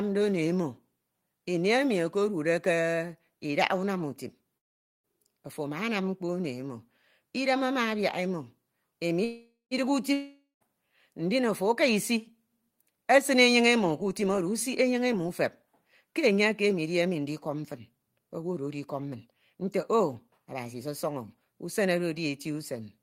ono imo ini emi ekedude ke idaha unạm utim ofo ama anam mkpo ọno imọ. Idan ama abiak imo. imo idighe utim Ndin ofo aka isi esin eyin imo ke utim oro isiehe eyin ino ufep. ke enye ke imo idia emi ndikom fin owu oro edikọm mmo nte o Abasi sọ sọn- o usen edioti usen